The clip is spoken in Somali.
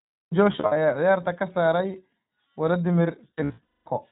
Anthony Joshua ayaa ciyaarta ka saaray Wladimir Klitschko